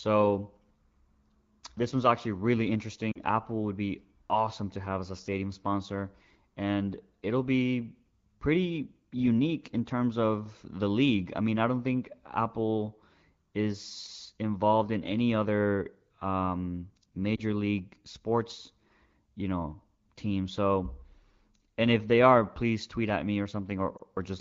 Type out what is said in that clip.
So, this one's actually really interesting. Apple would be awesome to have as a stadium sponsor, and it'll be pretty unique in terms of the league. I mean, I don't think Apple is involved in any other um, major league sports, you know, team. So and if they are, please tweet at me or something, or or just